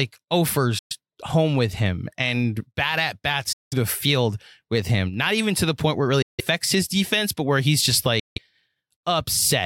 like offers home with him and bat at bats the field with him. Not even to the point where it really affects his defense, but where he's just like upset.